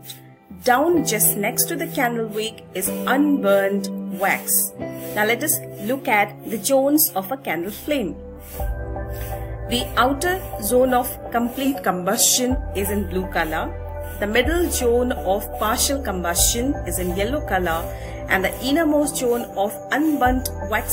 Down just next to the candle wick is unburned wax. Now let us look at the zones of a candle flame. The outer zone of complete combustion is in blue color. The middle zone of partial combustion is in yellow color and the innermost zone of unburnt wax